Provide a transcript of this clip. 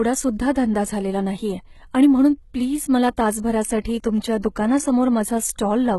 थोडासुद्धा धंदा झालेला नाहीये आणि म्हणून प्लीज मला तासभरासाठी तुमच्या दुकानासमोर माझा स्टॉल लावू